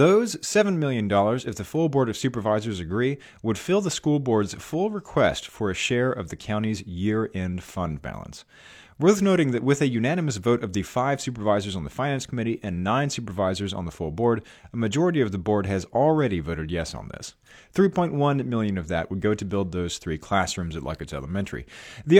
Those $7 million, if the full Board of Supervisors agree, would fill the school board's full request for a share of the county's year end fund balance. Worth noting that with a unanimous vote of the five supervisors on the Finance Committee and nine supervisors on the full board, a majority of the board has already voted yes on this. 3.1 million of that would go to build those three classrooms at Luckett's Elementary. The